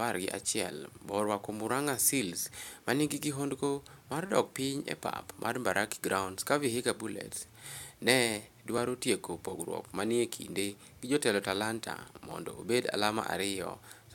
apar gi achiel borwako Muranga Seals manigi kihondko mar dok piny e pap mar Mbaraki Grounds ka Vihiga Bullets ne dwaro tieko pogruok ma ni e kinde gi jotelo Talanta mondo obed alama ariyo